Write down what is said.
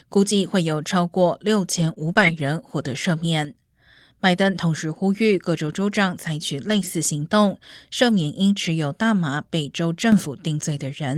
估计会有超过六千五百人获得赦免。拜登同时呼吁各州州长采取类似行动，赦免因持有大麻被州政府定罪的人。